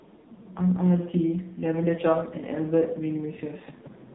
Ang Ah Tee Lavender Chang and Albert Winsemius